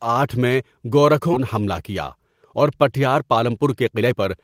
آٹھ میں گورکھوں کن حملہ کیا اور پٹھیار پالم پور کے قلعے پر